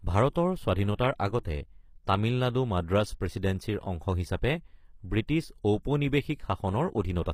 ভাৰতীয় স্বাধীনতাৰ আগতে, তামিলনাডু মাদ্ৰাজ প্ৰেচিডেন্সিৰ অংশ হিচাপে ব্ৰিটিছ ঔপনিৱেশিক শাসনৰ অধীনত